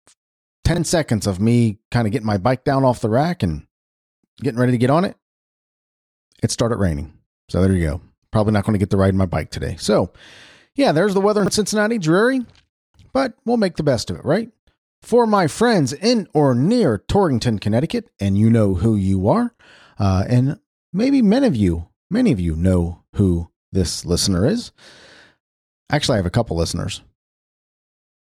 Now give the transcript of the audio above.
10 seconds of me kind of getting my bike down off the rack and getting ready to get on it, it started raining. So there you go. Probably not going to get to ride my bike today. So yeah, there's the weather in Cincinnati, dreary, but we'll make the best of it, right? For my friends in or near Torrington, Connecticut, and you know who you are, uh, and maybe many of you, many of you know who this listener is. Actually, I have a couple listeners.